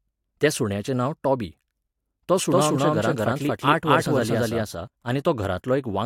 त्या सुण्याचें नांव टॉबी. तो सुणो आमच्या घरांत फाटलीं आठ वर्सां जालीं आसा, आनी तो घरांतलो एक